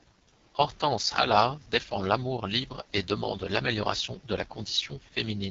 Hortense Allart défend l’amour libre et demande l’amélioration de la condition féminine.